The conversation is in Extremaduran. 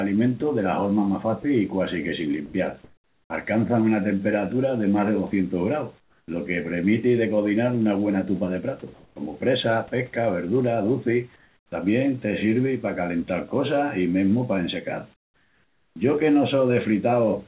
alimentus dela horma más faci i quasi que sin limpial. Ancançan una temperatura de más de docientus graus, lo que premiti de cozinal una güena tupa de pratus, comu presa, pesca, verduras, ducis. Tamién te sirvi pa calental cosas i mesmu pa ensecal. Yo que no só de fritaus